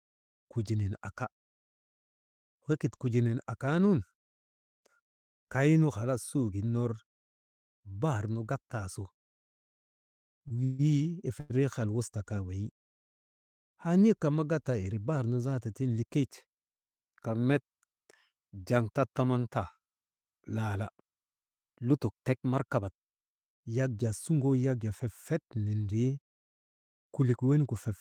kujinin akawekit kujinin akaa nun kay nu halas suugin ner bahar nu battaa su wii ifiriikiyal wuta kaa weyi, haa n̰ek kan ma gatta wiri bahar nu zaata tiŋ likey ti, kaŋ met jaŋ tattamaŋ tan laala lutok tek markabak yak jaa suŋoo yak jaa fefet nindrii, kulik wenigu